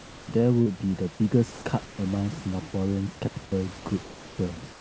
that would be the biggest cut among Singaporeans capital goods firms